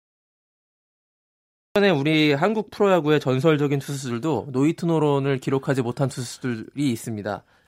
예전에 우리 한국 프로야구의 전설적인 투수들도 노이트 노런을 기록하지 못한 투수들이 있습니다.